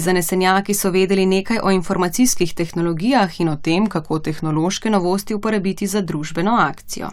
zanesenjaki so vedeli nekaj o informacijskih tehnologijah in o tem, kako tehnološke novosti uporabiti za družbeno akcijo.